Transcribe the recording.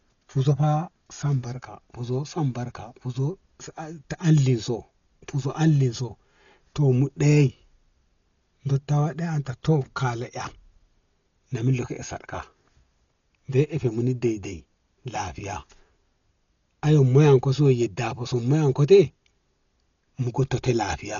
fuzo fa sambarka fuzo sambarka fuzo fuzo taan linso fuzo an lunso to mu ɗei dottawa an ta to kala eh na milak ka saɗaka de e ke mini deidei lafiya ayom mu an ko soi dafo mu anko tei mu ko to te lafiya.